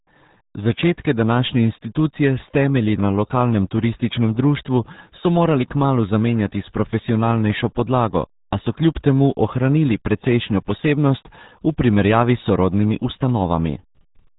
Začetke današnje institucije s temelji na lokalnem turističnem društvu so morali kmalu zamenjati s profesionalnejšo podlago, a so kljub temu ohranili precejšnjo posebnost v primerjavi s sorodnimi ustanovami.